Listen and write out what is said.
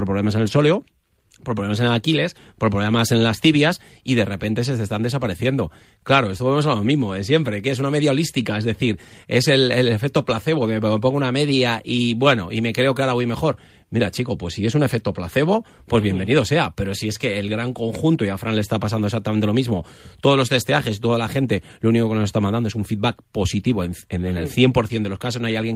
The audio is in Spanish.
problemas en el sóleo por problemas en el Aquiles, por problemas en las tibias y de repente se están desapareciendo. Claro, esto volvemos a lo mismo de eh, siempre, que es una media holística, es decir, es el, efecto placebo, que me pongo una media y bueno, y me creo que ahora voy mejor. Mira, chico, pues si es un efecto placebo, pues bienvenido sea. Pero si es que el gran conjunto, y a Fran le está pasando exactamente lo mismo, todos los testeajes, toda la gente, lo único que nos está mandando es un feedback positivo en el 100% de los casos. No hay alguien